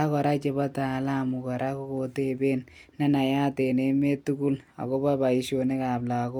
kora chepo taaalamu kora kokotepen ne nayaaat en emet tugul akopa paishonik ap lagok